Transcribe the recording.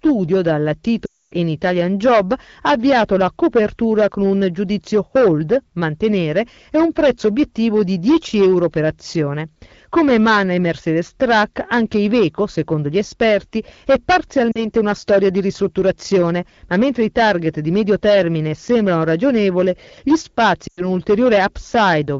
studio dal titolo In Italian Job ha avviato la copertura con un giudizio hold, mantenere, e un prezzo obiettivo di 10 euro per azione. Come Mana e Mercedes Track, anche Iveco, secondo gli esperti, è parzialmente una storia di ristrutturazione, ma mentre i target di medio termine sembrano ragionevoli, gli spazi un ulteriore upside,